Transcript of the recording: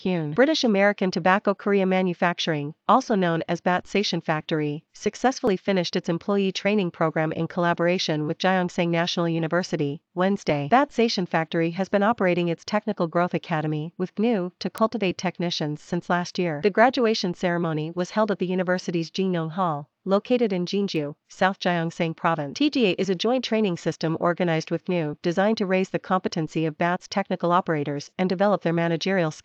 Jae-heun. British American Tobacco Korea Manufacturing, also known as BAT Sacheon Factory, successfully finished its employee training program in collaboration with Gyeongsang National University Wednesday. BAT Sacheon Factory has been operating its Technical Growth Academy with GNU to cultivate technicians since last year. The graduation ceremony was held at the university's Jinnong Hall, located in Jinju, South Gyeongsang Province. TGA is a joint training system organized with GNU designed to raise the competency of BAT's technical operators and develop their managerial